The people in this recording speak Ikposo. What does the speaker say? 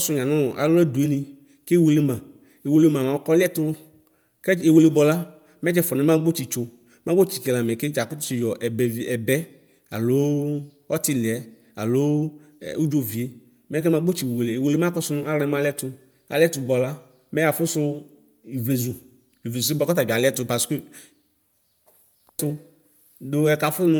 yanu aɣladue ni kewelema; ewelema mɛ kǝlieto, kɛdi ewelebuala, mɛtsefuaniɛ magbo tsitso, magbo tsikele amɛke tsakutsiyo ɛbɛvi ɛbɛ aloo otilie aloo ɛ udzovie mɛ kɛmaku esiwele makɔsu muaɣlɛ mua alietu alietu buala mɛ afusu ivlezu ivleʒue bua kɔtabi aliɛtu paseke du ɛkafunu